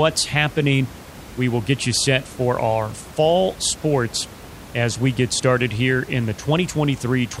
what's happening. We will get you set for our fall sports as we get started here in the 2023